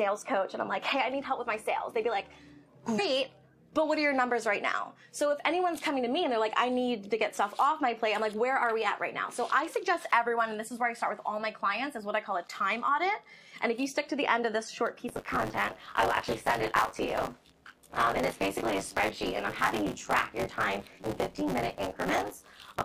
sales coach and I'm like, hey, I need help with my sales, they'd be like, great, but what are your numbers right now? So if anyone's coming to me and they're like, I need to get stuff off my plate, I'm like, where are we at right now? So I suggest everyone, and this is where I start with all my clients, is what I call a time audit. And if you stick to the end of this short piece of content, I will actually send it out to you. Um, and it's basically a spreadsheet and I'm having you track your time in 15 minute increments